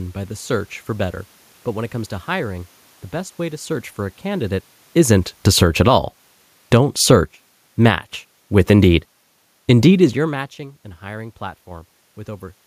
by the search for better, but when it comes to hiring, the best way to search for a candidate isn't to search at all. Don't search, match with Indeed. Indeed is your matching and hiring platform with over